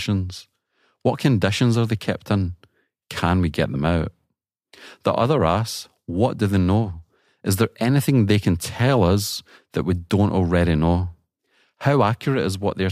operations? What conditions are they kept in? Can we get them out? The other asks, What do they know? Is there anything they can tell us that we don't already know? How accurate is what they're